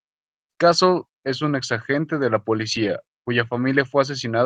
Castle es un ex-agente de la policía, cuya familia fue asesinada